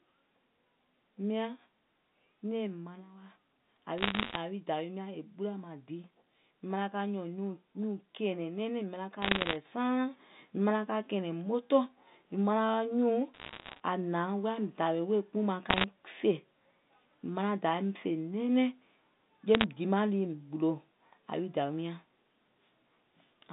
Miàŋ nɛ̀ɛŋ manaŋ wa, yàwi dàwium nyàŋ e ɓulà maŋ di, manaŋ ka nɔ̀ŋ nyuùŋ kɛ̀ɛ̀nɛ̀ŋ nɛɛnɛŋ, manaŋ ka nyɛ̀lɛ̀ saaŋ, manaŋ ka kɛ̀ɛ̀nɛ̀ŋ motò, mìŋ manaŋ anyùùŋ àŋ hnàŋ wèè aim dàwè wèè kpùùmaŋ kaiŋ fè. Manaŋ Dayà weim fè nɛɛnɛŋ, jeim dimàŋ liiìm ɓulo yàwi dàwiim nyàŋ